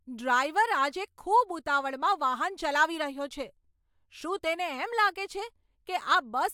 Driver આજે ખૂબ ઉતાવળમાં વાહન ચલાવી રહ્યો છે. શું તેને એમ લાગે છે કે આ બસ